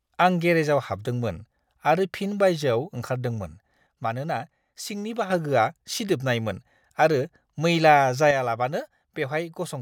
आं गेरेजाव हाबदोंमोन आरो फिन बायजोआव ओंखारदोंमोन मानोना सिंनि बाहागोआ सिदोबनायमोन आरो मैला जायालाबानो बेहाय गसं